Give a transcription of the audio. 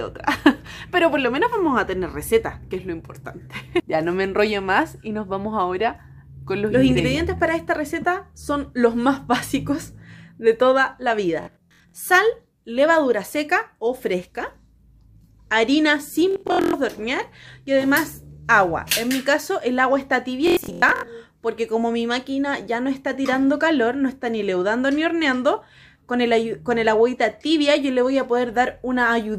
otra. Pero por lo menos vamos a tener recetas, que es lo importante. ya no me enrollo más y nos vamos ahora los, ingredientes. para esta receta son los más básicos de toda la vida. Sal, levadura seca o fresca, harina sin polvos de hornear y además agua. En mi caso el agua está tibiecita porque como mi máquina ya no está tirando calor, no está ni leudando ni horneando, con el, con el agüita tibia yo le voy a poder dar una